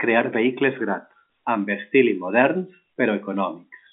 crear vehicles grans, amb estil i moderns, però econòmics.